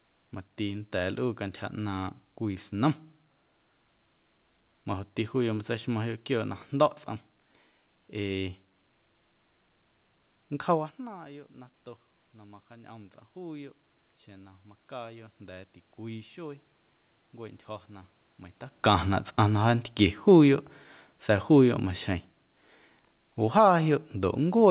mati nnda̱a̱ nlꞌuu cantyja ꞌnaaⁿꞌ cwii snom majoꞌti juuyoꞌ matseixmaⁿyoꞌ quiooꞌ na jndo̱ꞌ tsꞌom ee nncjaawajnaaⁿꞌyoꞌ nato na majaañꞌoom tsꞌaⁿ juuyoꞌ xeⁿ na macaayoꞌ jnda̱a̱ ticwii xuee nncueꞌntyjo̱ na meiiⁿ tacaⁿnaꞌ tsꞌaⁿ na jaantquie juuyoꞌ sa̱a̱ juuyoꞌ maxjeⁿ wjaayoꞌ ndoꞌ nncueeꞌyoꞌ